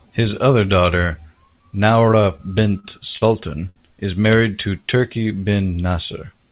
His other daughter, Noura bint Sultan, is married to Turki bin Nasser.